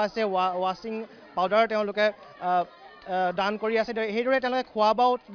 পাইছে ৱা ৱাশ্বিং পাউদাৰ তেওঁলোকে দান কৰি আছে সেইদৰে তেওঁলোকে খোৱা বোৱাও